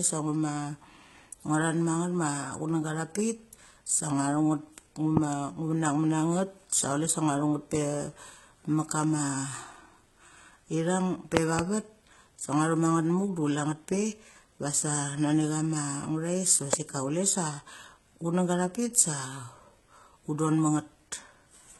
sa ngu ma ngo thet met nget ma chunga thak pik sa ugia thu nget ugu venak mana nget sa chule na ngia chu nget pe meka kama ithong pe va vet sa ngia chu ma nget muk de chule nget pe va sa nani chma authes va sik ka chule sa chunangga tha pik sa, udon ma nget.